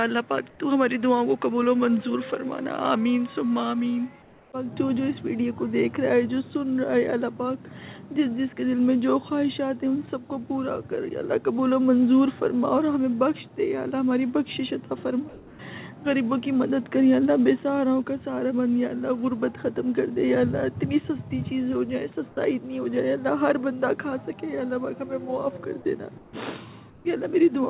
अल्लाह पाक तू हमारी दुआओं को कबूल व मंजूर फरमाना आमीन सुम्मा आमीन जो जो इस वीडियो को देख रहा है जो सुन रहा है अल्लाह पाक जिस जिसके दिल में जो ख्वाहिशात हैं उन सबको पूरा कर अल्लाह कबूल मंजूर फरमा और हमें बख्श दे अल्लाह हमारी बख्शिश अता फरमा गरीबों की मदद कर अल्लाह बेसहाराओं का सहारा बन या अल्लाह गुर्बत ख़त्म कर दे अल्लाह इतनी सस्ती चीज़ हो जाए सस्ता इतनी हो जाए अल्लाह हर बंदा खा सके अल्लाह पाक हमें मुआफ़ कर देना अल्लाह मेरी